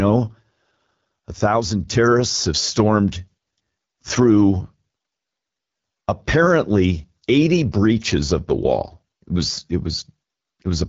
know, a thousand terrorists have stormed through apparently 80 breaches of the wall. It was, it was it was a